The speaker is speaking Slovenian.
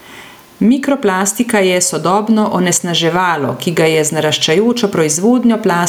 Mikroplastika je sodobno onesnaževalo, ki ga je z naraščajočo proizvodnjo